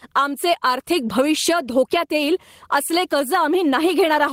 आमचे आर्थिक भविष्य धोक्यात येईल असले कर्ज आम्ही नाही घेणार